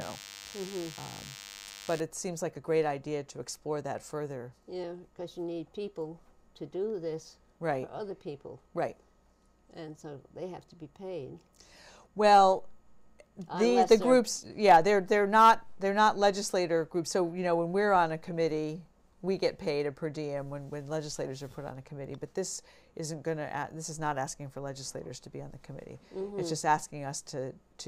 know. Mm -hmm. um, but it seems like a great idea to explore that further. Yeah, because you need people to do this right. for other people. Right and so they have to be paid. Well, the the groups, yeah, they're they're not they're not legislator groups. So you know, when we're on a committee, we get paid a per diem when when legislators are put on a committee. But this isn't going to this is not asking for legislators to be on the committee. Mm -hmm. It's just asking us to